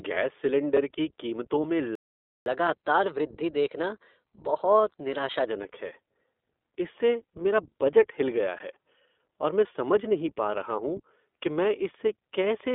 Gas cylinder की कीमतों में लगातार वृद्धि देखना बहुत निराशाजनक है। इससे मेरा बजट हिल गया है, और मैं समझ नहीं पा रहा हूँ कि मैं इससे कैसे